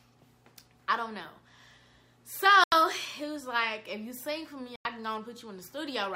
I don't know. So he was like, if you sing for me, I can go and put you in the studio